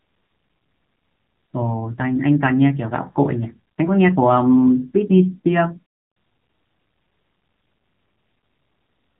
Ồ, anh anh toàn nghe kiểu gạo cội nhỉ. Anh có nghe của um, Britney Spears.